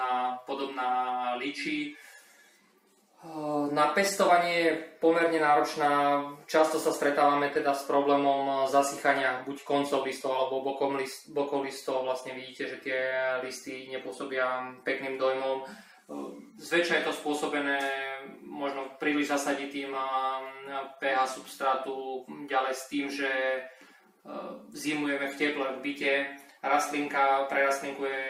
podobná, podobná liči na pestovanie je pomerne náročná. Často sa stretávame teda s problémom e, zasychania buď koncov listov alebo bokom list, bokov listov. Vlastne vidíte, že tie listy nepôsobia pekným dojmom. Zväčša je to spôsobené možno príliš zasaditým pH substrátu, ďalej s tým, že e, zimujeme v teple v byte rastlinka pre rastlinku je